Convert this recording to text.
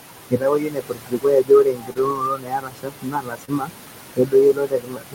Eitawuo UNEP olkilikuai ojo ore ekitaunoto eilata shafu naa lasima peedoyio e ile te kila olari.